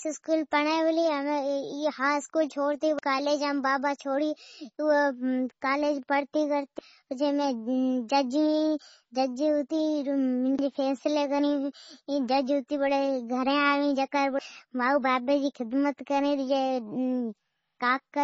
چانئی رعٹی کھان سی ایم آچھے چاور کھانسین ، مائو ڑاٹی تڑتی ڈئ چھے ماکھڑامین مکھتے ڈئ چھے کڈی کڈئ اینڈی ڈی چھے ۔ انڈئ آملیٹ